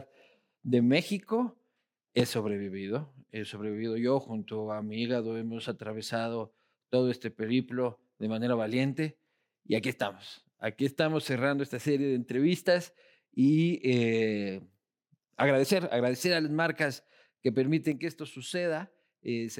de México. He sobrevivido, he sobrevivido yo junto a mi hígado, hemos atravesado todo este periplo de manera valiente y aquí estamos. Aquí estamos cerrando esta serie de entrevistas y eh, agradecer, agradecer a las marcas que permiten que esto suceda. Eh,